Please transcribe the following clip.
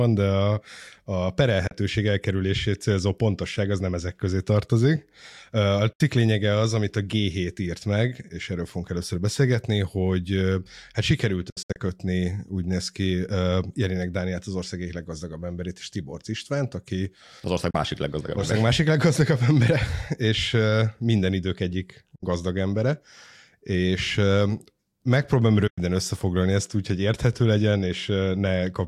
van, de a, a perelhetőség elkerülését célzó pontosság az nem ezek közé tartozik. A cikk lényege az, amit a G7 írt meg, és erről fogunk először beszélgetni, hogy hát sikerült összekötni, úgy néz ki, Jelinek Dániát, az ország egyik leggazdagabb emberét, és Tibor Istvánt, aki... Az ország másik leggazdagabb ország embere. másik leggazdagabb embere, és minden idők egyik gazdag embere és megpróbálom röviden összefoglalni ezt úgy, hogy érthető legyen, és ne